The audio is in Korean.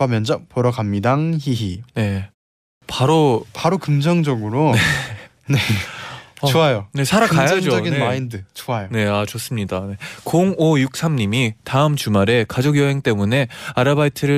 면접 보러 갑니다. 히히. 네. 바로 바로 긍정적으로. 네. 네. 어, 좋아요. 네, 살아가야죠. 긍정적인 네. 마인드 좋아요. 네, 아 좋습니다. 네. 0563님이 다음 주말에 가족 여행 때문에 아르바이트를